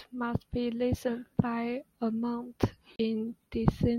must be listed by amount in descending